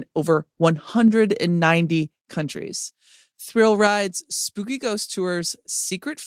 over 190 countries thrill rides, spooky ghost tours, secret